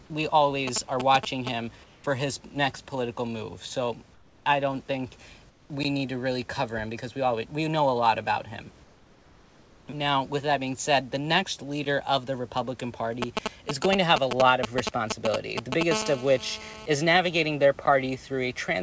we always are watching him for his next political move. So I don't think we need to really cover him because we always we know a lot about him. Now, with that being said, the next leader of the Republican Party is going to have a lot of responsibility, the biggest of which is navigating their party through a